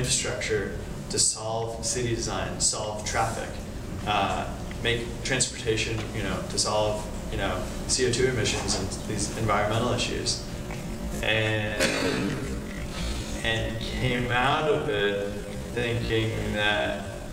infrastructure to solve city design, solve traffic, uh, make transportation, you know, to solve, you know, CO2 emissions and these environmental issues. And, and came out of it thinking that